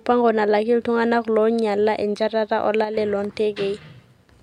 mupango nalaki iltunganak loo nyiala enjatata olale loo ntekei.